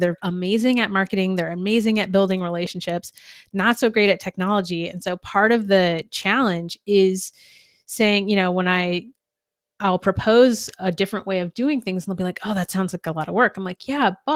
they're amazing at marketing, they're amazing at building relationships, not so great at technology. And so part of the challenge is saying, you know, when I I'll propose a different way of doing things and they'll be like, "Oh, that sounds like a lot of work." I'm like, "Yeah,